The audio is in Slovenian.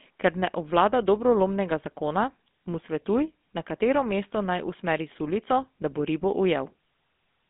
Ker ne obvlada dobro lomnega zakona, mu svetuj, na katero mesto naj usmeri sulico, da bo ribo ujel.